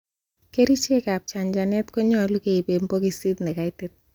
Kerichek ab chanchanet konyolu keiben bokisit nekaitit.